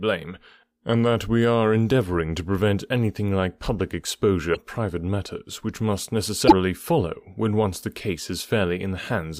blame, and that we are endeavouring to prevent anything like public exposure of private matters which must necessarily follow when once the case is fairly in the hands